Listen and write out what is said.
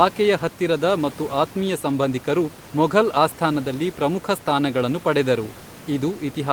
ಆಕೆಯ ಹತ್ತಿರದ ಮತ್ತು ಆತ್ಮೀಯ ಸಂಬಂಧಿಕರು ಮೊಘಲ್ ಆಸ್ಥಾನದಲ್ಲಿ ಪ್ರಮುಖ ಸ್ಥಾನಗಳನ್ನು ಪಡೆದರು, ಇದು